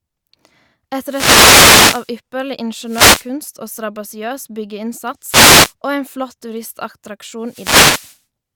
Et resultat av ypperlig ingeniørkunst og strabasiøs byggeinnsats, og en flott turistattraksjon i dag.